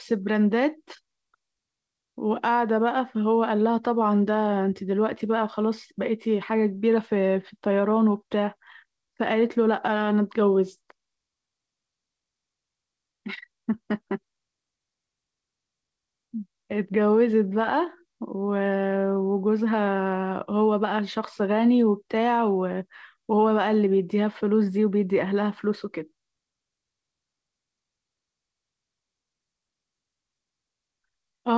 براندات وقاعدة بقى فهو قال لها طبعا ده انت دلوقتي بقى خلاص بقيتي حاجة كبيرة في في الطيران وبتاع فقالت له لا انا اتجوزت اتجوزت بقى و- وجوزها هو بقى شخص غني وبتاع و- وهو بقى اللي بيديها الفلوس دي وبيدي اهلها فلوس وكده